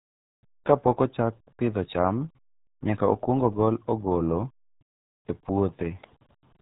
Kapok ochak pidho cham, nyaka okwong ogol ogolo e puothe.